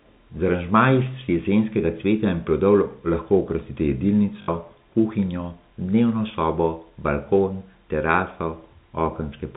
Z aranžmaji iz jesenskega cvetja in plodov lahko okrasite jedilnico, kuhinjo, dnevno sobo, balkon, teraso, okenske